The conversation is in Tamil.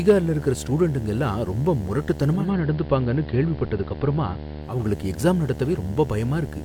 பீகார்ல இருக்கிற ஸ்டூடண்ட்டுங்க எல்லாம் ரொம்ப முரட்டுத்தனமா நடந்துப்பாங்கனு கேள்விப்பட்டதுக்கப்புறமா அவங்களுக்கு எக்ஸாம் நடத்தவே ரொம்ப பயமா இருக்கு.